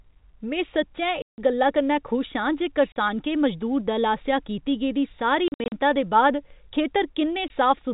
में सच्चैं गल्ला कन्नै खुश आं जे करसानके मजदूर दल आसेआ कीती गेदी सारी मेह्नता दे बाद खेतर किन्ने साफ